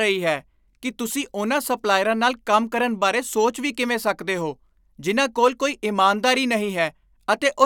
ਰਹੀ ਹੈ ਕਿ ਤੁਸੀਂ ਉਨ੍ਹਾਂ ਸਪਲਾਇਰਾਂ ਨਾਲ ਕੰਮ ਕਰਨ ਬਾਰੇ ਸੋਚ ਵੀ ਕਿਵੇਂ ਸਕਦੇ ਹੋ ਜਿੰਨਾਂ ਕੋਲ ਕੋਈ ਇਮਾਨਦਾਰੀ ਨਹੀਂ ਹੈ ਅਤੇ ਉਹ